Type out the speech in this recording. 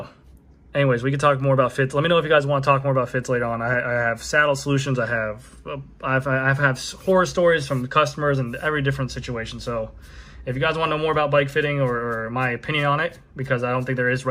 anyways, we could talk more about fits. Let me know if you guys want to talk more about fits later on. I, I have saddle solutions. I have uh, I've I've have horror stories from customers and every different situation. So, if you guys want to know more about bike fitting or, or, my opinion on it, because I don't think there is right